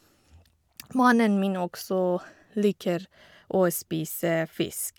Mannen min også liker å spise fisk.